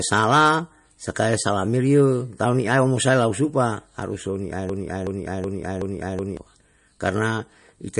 salah, sakae salaha meri yo, tau niae rumusa lai supa, harus sou niae rawa. Karna